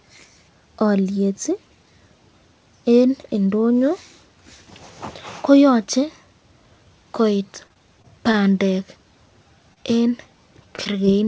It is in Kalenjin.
oliet eng ndonyo koyoche koit pandek eng kerkeindo